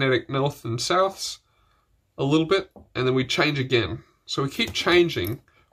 north and souths a little bit, and then we change again. So we keep changing